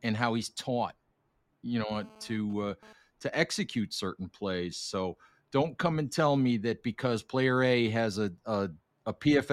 and how he's taught you know to uh, to execute certain plays so don't come and tell me that because player A has a, a a PFF